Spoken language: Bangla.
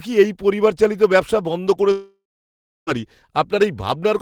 নাকি এই পরিবার চালিত ব্যবসা বন্ধ করে পারি, আপনার এই ভাবনার